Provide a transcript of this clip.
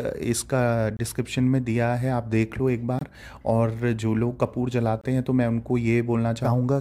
इसका डिस्क्रिप्शन में दिया है आप देख लो एक बार और जो लोग कपूर जलाते हैं तो मैं उनको ये बोलना चाहूँगा